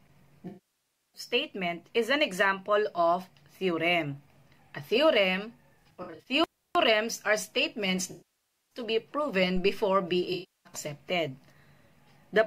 statement is an example of theorem. A theorem or theorem theorems are statements be proven before being accepted. The